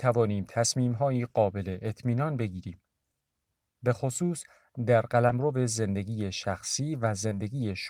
توانیم هایی قابل اطمینان بگیریم. به خصوص در قلمرو زندگی شخصی و زندگی